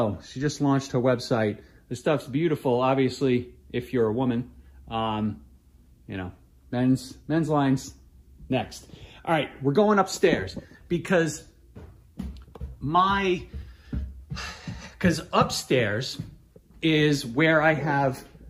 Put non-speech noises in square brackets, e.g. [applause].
She just launched her website. The stuff's beautiful, obviously, if you're a woman. Um, you know, men's, men's lines next. All right, we're going upstairs because my, because [sighs] upstairs, is where I have